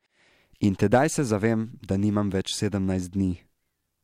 In tedaj se zavem, da nimam več sedemnajst dni.